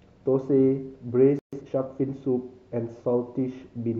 thosai Braised Shark Fin Soup and Saltish